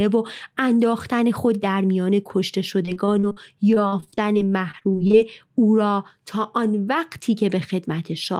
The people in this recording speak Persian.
و انداختن خود در میان کشته شدگان و یافتن محرویه او را تا آن وقتی که به خدمت شاه